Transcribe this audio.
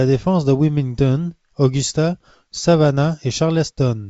la défense de Wilmington, Augusta, Savannah et Charleston.